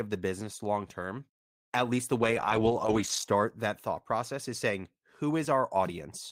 of the business long term, at least the way I will always start that thought process is saying, who is our audience?